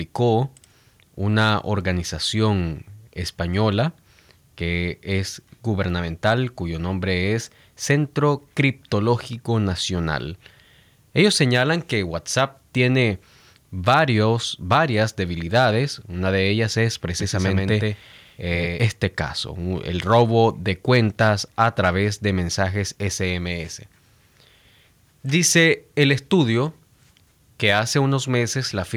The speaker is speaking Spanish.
publicó una organización española que es gubernamental, cuyo nombre es Centro Criptológico Nacional? Ellos señalan que WhatsApp tiene varios, varias debilidades. Una de ellas es precisamente eh, este caso, el robo de cuentas a través de mensajes SMS. Dice el estudio que hace unos meses la